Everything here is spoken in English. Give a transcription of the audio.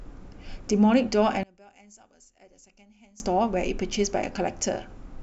demonic doll Annabelle ends up as a at a second hand store where it purchased by a collector